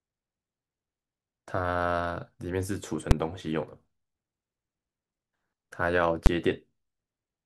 它里面是储存东西用的它要接电，